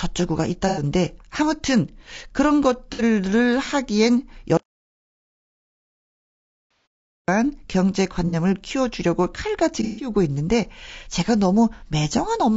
저쩌고가 있다던데 아무튼 그런 것들을 하기엔 습관, 경제관념을 키워주려고 칼같이 키우고 있는데 제가 너무 매정한